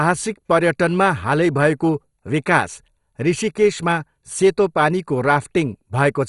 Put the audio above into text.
साहसिक पर्यटनमा हालै भएको विकास ऋषिकेशमा सेतो पानीको राफ्टिङ भएको